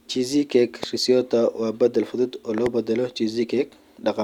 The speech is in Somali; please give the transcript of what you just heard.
Cheesecake Ricotta waa beddel fudud oo loo beddelo cheesecake